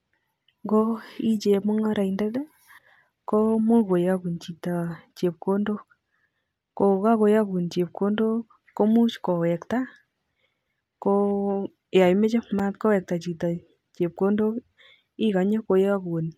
Ng'o ichemungoroindet komuch kiyokun chito chepkondok ko kokiyokun chepkondok komuch kowekta ko yoon imoche matkowekta chito chepkondok ikonye koyokun